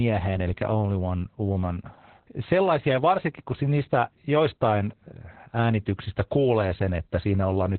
mieheen, eli Only One Woman. Sellaisia, varsinkin kun niistä joistain äänityksistä kuulee sen, että siinä ollaan nyt